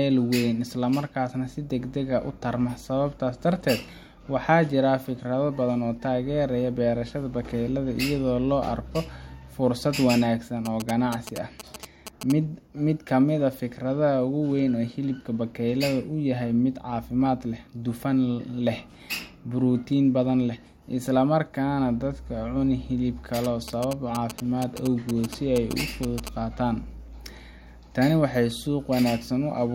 meel weyn, islamarkaasna si degdeg ah u tarma. Sababtaas darteed, waxaa jira fikrado badan oo taageeraya beerashada bakeylaha iyadoo loo arko fursad wanaagsan oo ganacsi. Mid ka mid ah fikradaha ugu weyn waa in hilibka bakeylaha uu yahay mid caafimaad leh, dufan yar leh, borotiin badan leh, isla markaana dadka aan cunin hilib kale sababo caafimaad awgood ay si fudud u qaataan. Tani waxay suuq wanaagsan u